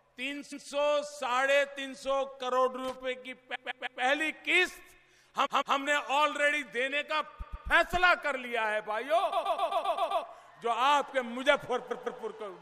तीन सौ साढ़े तीन सौ करोड़ रुपए की पहली किस्त हमने ऑलरेडी देने का फैसला कर लिया है भाइयों जो आपके मुजफ्फरपुर को